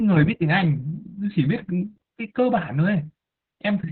người biết tiếng Anh chỉ biết cái cơ bản thôi ấy. em thấy